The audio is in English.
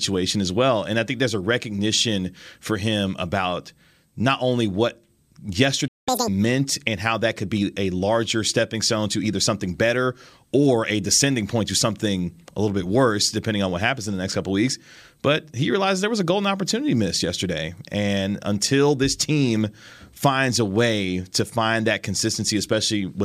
situation as well. And I think there's a recognition for him about not only what yesterday's game meant and how that could be a larger stepping stone to either something better or a descending point to something a little bit worse, depending on what happens in the next couple weeks. But he realized there was a golden opportunity missed yesterday. And until this team finds a way to find that consistency, especially with